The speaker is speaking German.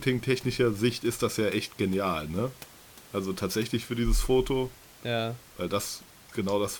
marketingtechnischer Sicht ist das ja echt genial, ne? Also tatsächlich für dieses Foto. Ja. Weil das, genau das